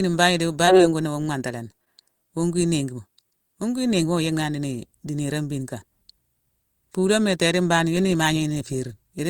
mbangh idi baabiyone gune, wona imantalani. Wune wuyi néingima. Wune wuyi néingima iwo yicknani di niirone mbine kane. Fuloma itééde mbane yoni imagné yuna iférine. Idi